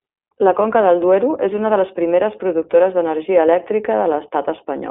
La conca del Duero és una de les primeres productores d'energia elèctrica de l'Estat espanyol.